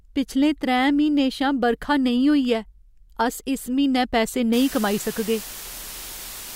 पिछले त्रैं म्हीनें शा बरखा नेईं होई ऐ। अस इस म्हीनै पैसे नेईं कमाई सकगे।